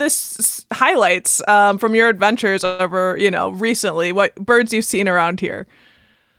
this highlights um, from your adventures over, you know, recently, what birds you've seen around here.